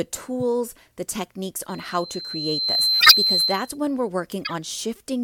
tools, the techniques on how to create this because that's when we're working on shifting